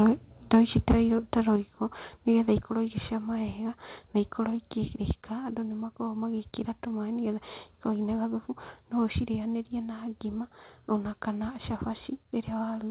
indo ici ta royco, nĩgetha ikorwo igĩcama wega, na ikorwo ikĩrĩka. Andũ nĩmekĩraga tũmaaĩ nĩgetha ikorwo ciĩna gathubu, noũcirĩanĩrie na ngima, ona kana cabaci rĩrĩa waruga,